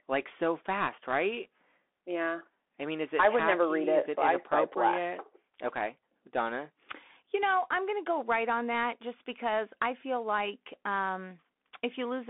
like so fast, right? Yeah. I mean, is it? I tacky? would never read it. Is it so inappropriate? Okay, Donna. You know, I'm going to go right on that just because I feel like um, if you lose